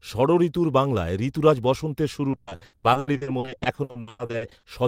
ষঢ়ঋতুর বাংলায় ঋতুরাজ বসন্তের শুরুটা বাঙালিদের মনে এখনো নাড়া দেয়